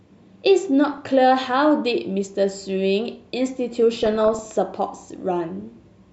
it's not clear how deep Mister Sewing institutional supports run